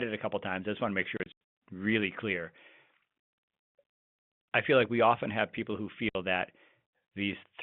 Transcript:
it a couple times. I just want to make sure it's really clear. I feel like we often have people who feel that these threat